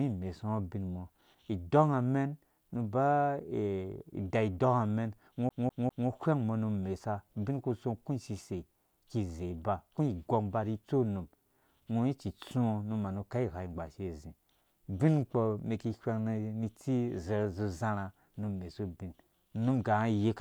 imesu ubin mɔ idɔngamɛn nuba ida idɔng amɛn ungo whwɛngmɔ nu umesa ubin ukusong uku isisei kize iba ukũ igong ba ri itso unum ungo itsitsu ngo nu manu kai vigha ingbaashe uzi ubinkpɔ umum iki ihweng ni itsu izarhu uzu zarhãnu umesu ubin unum igange ayikanga